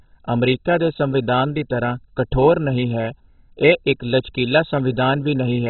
America ਦੇ ਸੰਵਿਧਾਨ ਦੀ ਤਰ੍ਹਾਂ ਕਠੋਰ ਨਹੀਂ ਹੈ ਇਹ ਇੱਕ ਲਚਕੀਲਾ ਸੰਵਿਧਾਨ ਵੀ ਨਹੀਂ